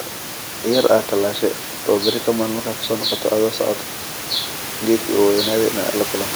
aad talaashe oo weynade inaad aragto.